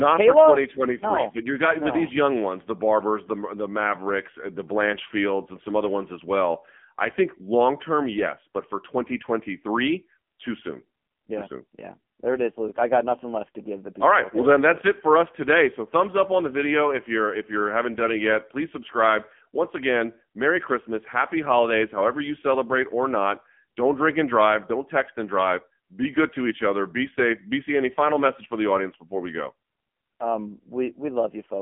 Not Kayla? for 2023, no. but you got no. with these young ones, the Barbers, the the Mavericks, uh, the Blanchfields, and some other ones as well. I think long term, yes, but for 2023, too soon. Yeah, too soon. Yeah. There it is, Luke. I got nothing left to give the people. All right. Okay. Well, then that's it for us today. So thumbs up on the video if you're if you haven't done it yet. Please subscribe. Once again, Merry Christmas, Happy Holidays, however you celebrate or not. Don't drink and drive. Don't text and drive. Be good to each other. Be safe. BC, any final message for the audience before we go? Um, we we love you,